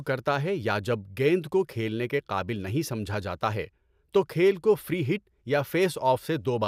کرتا ہے یا جب گیند کو کھیلنے کے قابل نہیں سمجھا جاتا ہے، تو کھیل کو فری ہٹ یا فیس آف سے دوبارہ